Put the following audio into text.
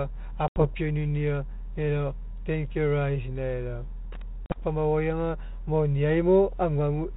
apapiauniniua elao ten kilo rice bag kapa maoai aga moniai mk aguagu